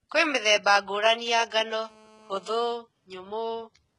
Kwĩmĩthemba ngũrani ya ngano, hũthũ , nyũmũ